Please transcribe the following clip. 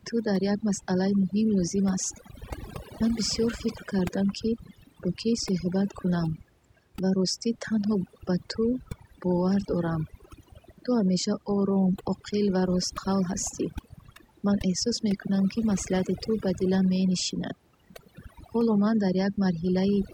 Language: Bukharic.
ту дар як масъалаи муҳим лозим аст. Ман бисёр фикр кардам, ки бо кӣ сӯҳбат кунам, ва ростӣ, танҳо ба ту бовар дорам. Ту ҳамеша ором, оқил ва ростқавл ҳастӣ. Ман эҳсос мекунам, ки маслиҳати ту ба дилам менишинад. Ҳоло ман дар як марҳилаи